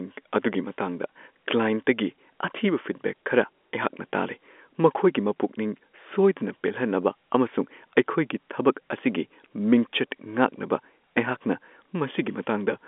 ꯑꯗꯨꯒꯤ ꯃꯇꯥꯡꯗ ꯀ꯭ꯂꯥꯢꯟꯠꯇꯒꯤ ꯑꯊꯤꯕ ꯐꯤꯗꯕꯦꯛ ꯈꯔ ꯑꯩꯍꯥꯛꯅ ꯇꯥꯔꯦ ꯫ ꯃꯈꯣꯏꯒꯤ ꯃꯄꯨꯛꯅꯤꯡ ꯁꯣꯏꯗꯅ ꯄꯦꯜꯍꯟꯅꯕ ꯑꯃꯁꯨꯡ ꯑꯩꯈꯣꯏꯒꯤ ꯊꯕꯛ ꯑꯁꯤꯒꯤ ꯃꯤꯡꯆꯠ ꯉꯥꯛꯅꯕ ꯑꯩꯍꯥꯛꯅ ꯃꯁꯤꯒꯤ ꯃꯇꯥꯡꯗ